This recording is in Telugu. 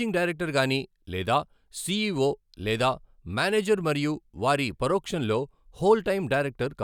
డైరెక్టర్ గాని లేదా సిఈఒ లేదా మేనేజర్ మరియు వారి పరోక్షంలో హోల్ టైమ్ డైరెక్టర్